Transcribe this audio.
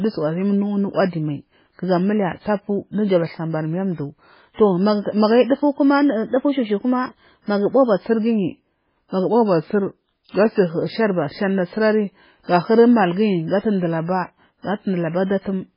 mdu ayiwa aweya uku awadi mal ku ga a mulaya pu dija bathka mbari miyamdu nvundu magu ayu dufu shushaku kuna magu uba tsir guyi ma gu uba tsir guyi ma gu uba tsir gu asiyi shana tsinari ga hiri umalu guyi ga atundulaba du atum